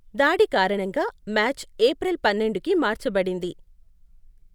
దాడి కారణంగా match April పన్నెండుకి మార్చబడింది.